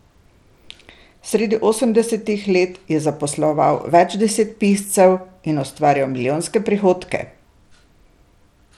Sredi osemdesetih let je zaposloval več deset piscev in ustvarjal milijonske prihodke.